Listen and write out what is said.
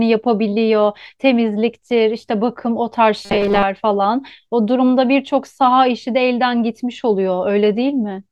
yapabiliyor temizliktir işte bakım o tarz şeyler falan o durumda birçok saha işi de elden gitmiş oluyor öyle değil mi?